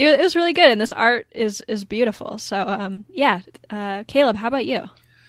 it, it was really good, and this art is is beautiful. So um, yeah, uh, Caleb, how about you?